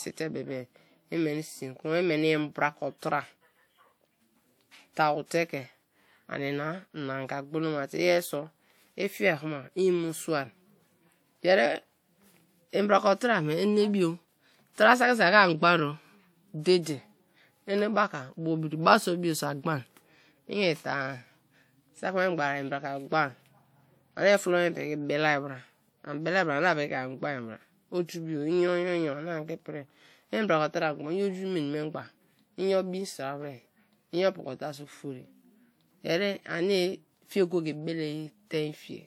te bebe, i meni sin kroma, i meni mbra-otra taw te ke ani na naga gboloma te i yer so i fiei kma i-mo sua-e, yeri mbraka-o tra me ene bio tra saki so a ke an gboin-o, dede, enebaka, bobri, ba-so bio so a gbon-a inyo ta-a, saki memgba i mbra ka gboin-a ani flo me piki bele bra, an bele bra ana pi ke-a gboin bra, oju bio inyo nyo-nyo ani ke-ipri i mbra ka-otra a gboin i oju mene memgba inyo bin sra wer, inyo poko ta so-ofori; yeri ani fie go-go-e i bele tein fiei